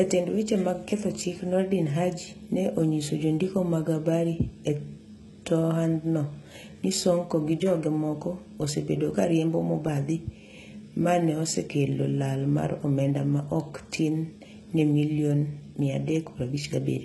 jatend weche mag ketho chik Noordin Haji ne onyiso jondiko mag habari e toandno ni Sonko gi joge moko osevedo ka riembo mobadhi ma neosekelo lal mar omenda ma ok tin ni milion 357